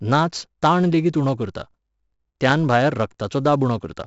नाच, ताणलेगीत उणो करता, त्यानभायर रगताचो दाब उणो करता